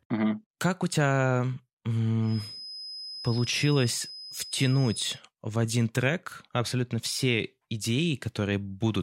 Угу. Как у тебя м- получилось втянуть в один трек абсолютно все идеи, которые будут